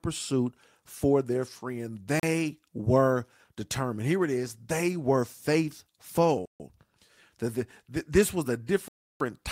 pursuit for their friend. They were determined. Here it is. They were faithful. That this was a different